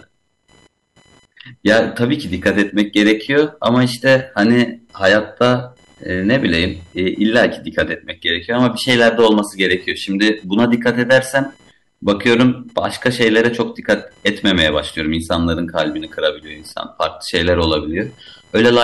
Ya tabii ki dikkat etmek gerekiyor ama işte hani hayatta e, ne bileyim e, illa ki dikkat etmek gerekiyor ama bir şeyler de olması gerekiyor. Şimdi buna dikkat edersem bakıyorum başka şeylere çok dikkat etmemeye başlıyorum. İnsanların kalbini kırabiliyor insan. Farklı şeyler olabiliyor. Öyle